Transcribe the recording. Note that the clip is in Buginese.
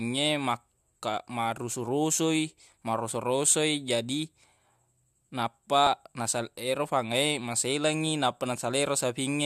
safingnge makka- marrusu-rusui maroso-rosoi jadi nappa nase- ero fangae maselengngi nappa nasalai ero safingnge